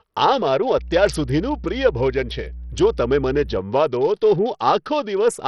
આ મારું અત્યાર સુધીનું પ્રિય ભોજન છે, જો તમે મને જમવા દો, તો હું આખો દિવસ